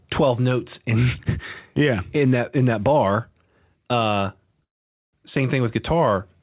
twelve notes in yeah in that in that bar. Uh, same thing with guitar.